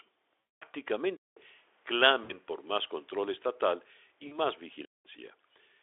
prácticamente clamen por más control estatal y más vigilancia.